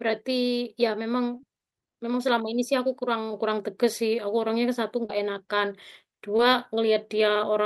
Berarti, ya memang, memang selama ini sih aku kurang kurang tegas sih. Aku orangnya satu nggak enakan. Dua, ngelihat dia